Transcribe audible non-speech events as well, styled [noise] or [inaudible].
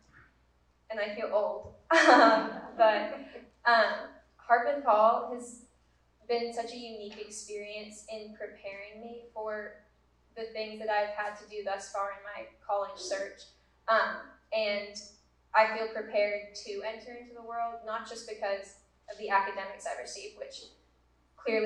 and I feel old. [laughs] Um, but um, Harpeth Hall has been such a unique experience in preparing me for the things that I've had to do thus far in my college search. Um, and I feel prepared to enter into the world, not just because of the academics I receive, which clearly